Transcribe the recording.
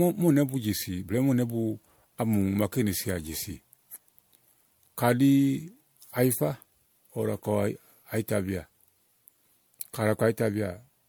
ú nàá bujèsì blɛ̀ɛ ímɛ ú nàá bu mù ùŋò màaké ɖèe sià jèsì. kàɖi à yifá, ɔwɔ ɖàá kɔ àyítabìà, ka à ɖàa kɔ àyítabìà